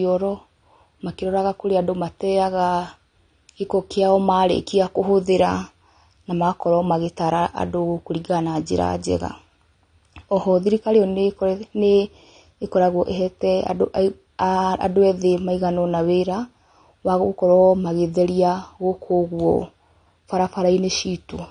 cioro, makĩroraga kũrĩa andũ mateyaga gĩko kĩao marĩkia kũhũthĩra, na magakorwo magĩtara andũ kũringana na njĩra njega, oho thirikari ĩyo nĩ ĩkoragwo ĩhete andũ a aa andũ ethĩ maigana ũna wĩra wagũkorwo magĩtheria gũkũ ũguo barabara-inĩ citũ.